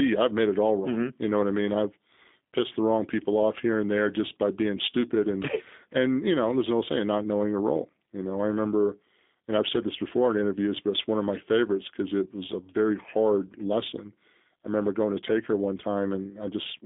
Z. I've made it all wrong. Mm-hmm. You know what I mean? I've pissed the wrong people off here and there just by being stupid and and you know, there's no saying not knowing a role. You know, I remember, and I've said this before in interviews, but it's one of my favorites because it was a very hard lesson I remember going to Taker one time and I just